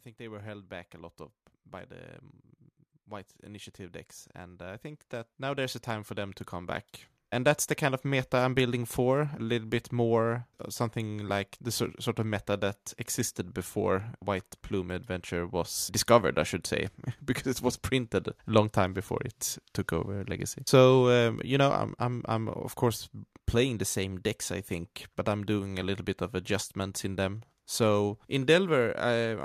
think they were held back a lot of by the mm, white initiative decks, and I think that now there's a time for them to come back. And that's the kind of meta I'm building for, a little bit more uh, something like the sort, of meta that existed before White Plume Adventure was discovered, I should say, because it was printed a long time before it took over Legacy. So, um, you know, I'm, I'm, I'm of course playing the same decks, I think, but I'm doing a little bit of adjustments in them so in Delver, I,